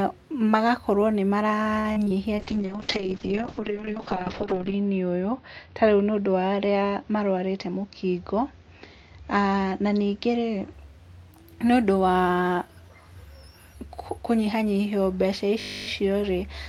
magakorwo nĩ maranyihia nginya ũteithio ũrĩa ũrĩaũkaga bũrũri-inĩ ũyũ ta rĩu nĩ ũndũ wa arĩa mararwĩte mũkingo ah na ningĩ rĩ , nĩ ũndũ wa kũnyihanyihio mbeca icio rĩ